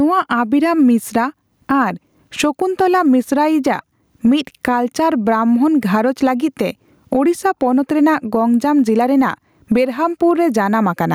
ᱱᱚᱣᱟ ᱟᱵᱤᱨᱚᱢ ᱢᱤᱥᱨᱟ ᱟᱨ ᱥᱚᱠᱩᱱᱛᱚᱞᱟ ᱢᱤᱥᱨᱟ ᱭᱤᱡ ᱟᱜ ᱢᱤᱫ ᱠᱟᱞᱪᱟᱨ ᱵᱨᱟᱦᱢᱚᱬ ᱜᱷᱟᱨᱚᱸᱡᱽ ᱞᱟᱹᱜᱤᱫ ᱛᱮ ᱳᱰᱤᱥᱟ ᱯᱚᱱᱚᱛ ᱨᱮᱱᱟᱜ ᱜᱚᱝᱡᱟᱢ ᱡᱤᱞᱟ ᱨᱮᱱᱟᱜ ᱵᱮᱨᱦᱟᱢᱯᱩᱨ ᱨᱮ ᱡᱟᱱᱟᱢ ᱟᱠᱟᱱᱟ